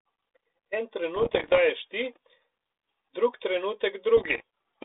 En trenutek daješ ti, drug trenutek drugi.